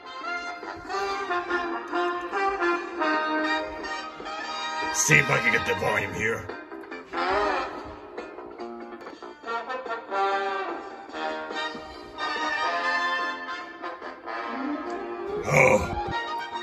See if I can get the volume here. Oh.